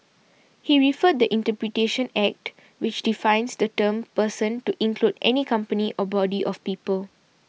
he referred the Interpretation Act which defines the term person to include any company or body of people